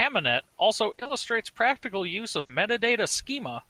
Aminet also illustrates practical use of metadata schema